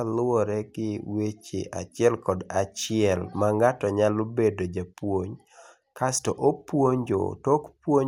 kaluwore kod weche achiel kod achiel ma ng'ato nyalo bedo japuonj. Kasto opuonjo, tok puonjo